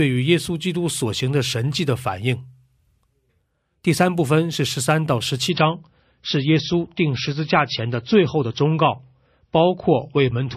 于耶稣基督所行的神迹的反应。第三部分是十三到十七章，是耶稣定十字架前的最后的忠告，包括为门徒